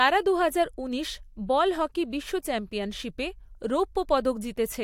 তারা দুহাজার উনিশ বল হকি বিশ্ব চ্যাম্পিয়নশিপে রৌপ্য পদক জিতেছে।